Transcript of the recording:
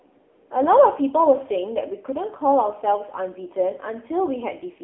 a lot of people were saying that we couldn't call ourselves unbeaten until we had